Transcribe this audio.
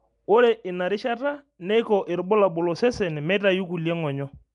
Ore ina rishata neiko ilbulabul osesen meitayu kulie ngonyo.